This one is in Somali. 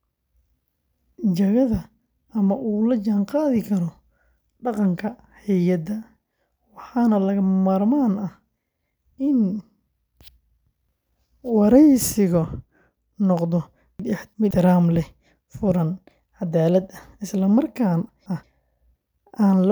jagada ama uu la jaanqaadi karo dhaqanka hay’adda, waxaana lagama maarmaan ah in wareysigu noqdo mid ixtiraam leh, furan, cadaalad ah, islamarkaana aan